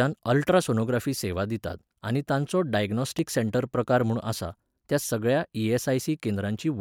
Ultrasonography सेवा दितात आनी तांचो डायग्नॉस्टिक सँटर प्रकार म्हूण आसा, त्या सगळ्या ई.एस.आय.सी. केंद्रांची